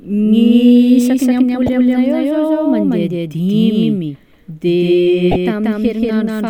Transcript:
Gny isaky ampoly aminay ao zô mandeha dimy, de tamin'ny herignandro